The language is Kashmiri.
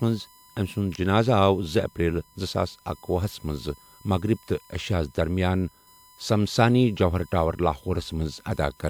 مَنٛز امۍسند جناز آو زٕ اپریل زٕساس اکۄہُس مغرب تہ عشاء درمیان سمسانی جوہر ٹاور لاہورس مَنٛز آدا